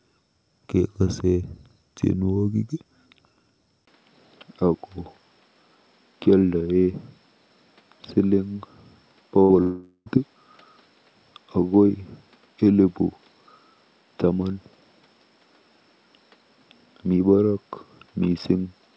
kekase tienwogik ago kialdae siling bokol akoi elebu taman. Mi baraak mising